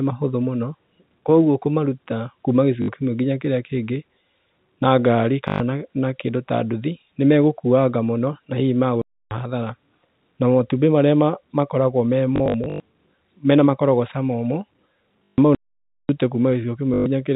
mahũthũ mũno, kuoguo kũmaruta kuma gĩcigo kĩmwe nginya kĩrĩa kĩngĩ na ngari kana na kĩndũ ta nduthi, nĩmegũkuanga mũno na hihi magagũtwara hathara. Na matumbĩ marĩa makoragwo me momũ, mena makorogoca momũ, mau ũmarute kuuma gĩcigo kĩmwe kinya kĩrĩa